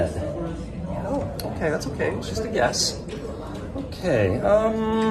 No. Oh. Okay, that's okay. It's just a guess. Okay, um,